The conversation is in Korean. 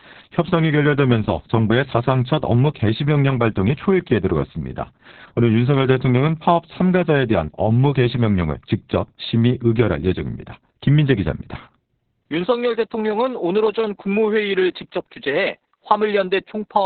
협상이 결렬되면서 정부의 사상 첫 업무 개시 명령 발동이 초읽기에 들어갔습니다. 오늘 윤석열 대통령은 파업 참가자에 대한 업무 개시 명령을 직접 심의 의결할 예정입니다. 김민재 기자입니다. 윤석열 대통령은 오늘 오전 국무회의를 직접 주재해 화물연대 총파업에